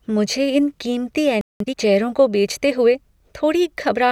मुझे इन कीमती एंटीक चेयरों को बेचते हुए थोड़ी घबराहट